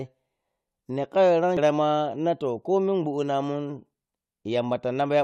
ni khago langyarayi wa na to ko mun gbudunuman yamba ta na ɓ ya